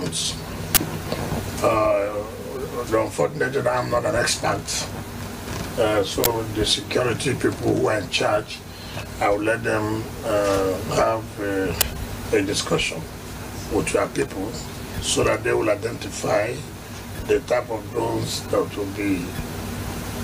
drones unfortunately, I'm not an expert. Uh, so the security people who are in charge, I will let them uh, have a, a discussion with our people so that they will identify the type of drones that will be